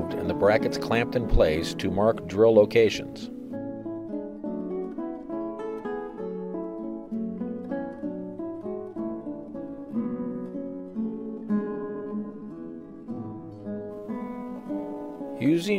and the brackets clamped in place to mark drill locations. Using